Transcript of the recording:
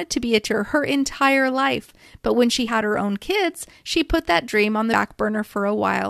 to be a teacher her entire life, but when she had her own kids, she put that dream on the back burner for a while.